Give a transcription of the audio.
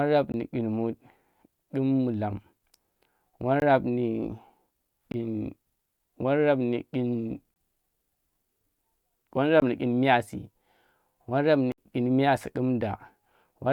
rab nu dyin mut ƙum mudlam won rab nu dyin won rab nu dyin won rab nu dyin miyasi, won rab nu dyin miyasi ƙum da, won